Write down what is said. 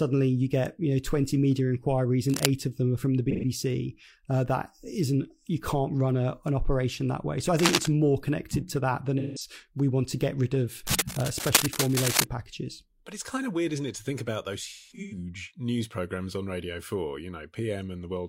suddenly you get you know 20 media inquiries and eight of them are from the BBC uh, that isn't you can't run a, an operation that way so I think it's more connected to that than we want to get rid of uh, specially formulated packages but it's kind of weird, isn't it, to think about those huge news programs on Radio 4, you know, PM and The World